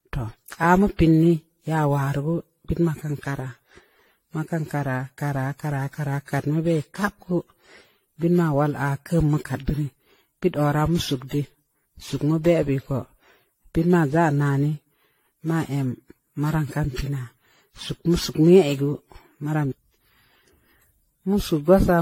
toh amun pəən nii ya waru gue pəən ma kankara ma kankara-kara-kara-kara kat mu bə katku bəən ma wala'a kummu kat bərə piit ora ma suk də suk mu bə be goo bəən ma ndza na nii ma em maram kam pəəna suk-suknii jə gue maram mu suk masa'a